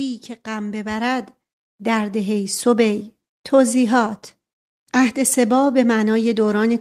که غم ببرد درد صبی توضیحات عهد سبا به معنای دوران